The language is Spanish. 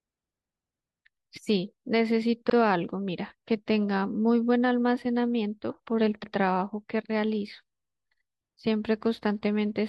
Sí, necesito algo, mira, que tenga muy buen almacenamiento por el trabajo que realizo. Siempre constantemente